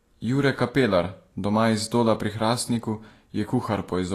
Jure Kapelar, doma iz Dola pri Hrastniku, je kuhar po